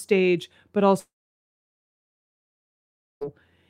stage, but also